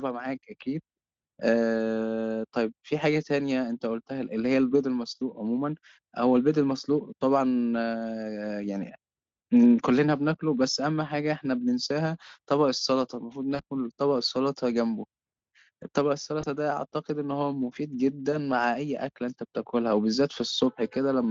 معاك اكيد أه طيب في حاجة تانية انت قلتها اللي هي البيض المسلوق عموما هو البيض المسلوق طبعا آه، يعني م، كلنا بناكله بس اهم حاجة احنا بننساها طبق السلطة المفروض ناكل طبق السلطة جنبه طبق السلطة ده أعتقد إن هو مفيد جدا مع أي أكلة أنت بتاكلها وبالذات في الصبح كده لما